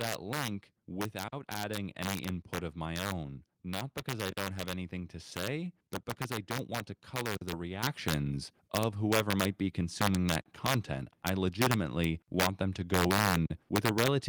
that link without adding any input of my own not because I don't have anything to say, but because I don't want to color the reactions of whoever might be consuming that content. I legitimately want them to go in with a relatively